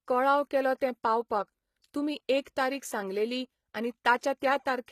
कळाव केलो तें पावपाक, तुमी एक तारीख सांगलेली आनी ताच्या त्या